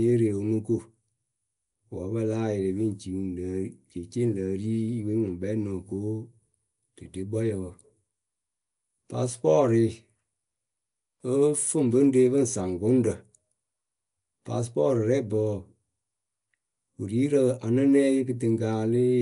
nyée re wɨ nɨ ko wǝ́ pɨ láa yɩrɩ pɨ ŋ ci wɨ ŋ lǝ̈ ri jeece ŋlǝ̈ ri yɨwe ŋwɨ ŋkpɛ ŋ noh ko dedekpɔyǝ wǝ Pasɨpɔrɨɩ pɨɨ fɨ ŋwɨ pɨ ŋ re pɨ ŋ saŋ gʊŋɖǝ, pasɨpɔrɨ rɛbǝ wɔɔ, wɨ ri rɨ anɨnɛye kɨtɨŋkǝ aa lée